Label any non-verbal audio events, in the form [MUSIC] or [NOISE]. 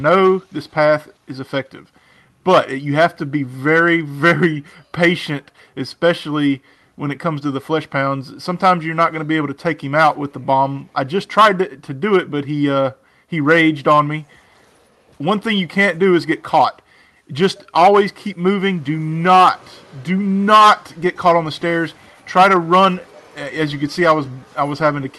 know this path is effective. But you have to be very, [LAUGHS] very patient, especially when it comes to the flesh pounds. Sometimes you're not going to be able to take him out with the bomb. I just tried to, to do it, but he uh, he raged on me. One thing you can't do is get caught. Just always keep moving. Do not, do not get caught on the stairs. Try to run. As you can see, I was I was having to